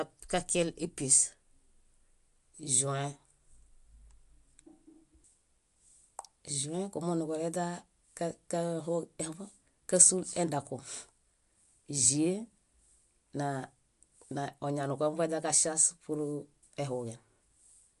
kakĩel épies. Ĵúẽ kumooġuleźaa ka- ka- kásul endaku. Ĵíe naa- na- oñanuġuombaġaŝias pur ehuġen.